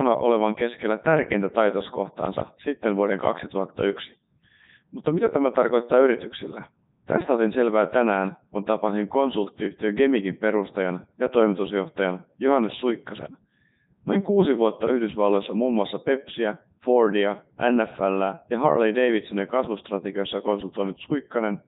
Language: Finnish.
sanoa olevan keskellä tärkeintä taitoskohtaansa sitten vuoden 2001. Mutta mitä tämä tarkoittaa yrityksillä? Tästä otin selvää tänään, kun tapasin konsulttiyhtiö Gemikin perustajan ja toimitusjohtajan Johannes Suikkasen. Noin kuusi vuotta Yhdysvalloissa muun muassa Pepsiä, Fordia, NFL ja Harley Davidsonin kasvustrategioissa konsultoinut Suikkanen